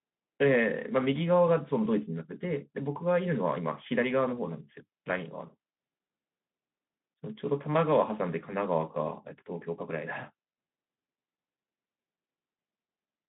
えーまあ、右側がそのドイツになってて、で、僕がいるのは今左側の方なんですよ。ライン川の。そのちょうど多摩川挟んで神奈川か、えっと、東京かぐらいだ。